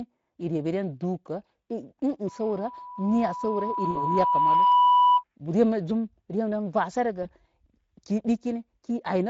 Ire mi ren dukə ə ə səwrə niya səwrə ire rekə malu zum rem ren vasərəgə ki ɓikini ay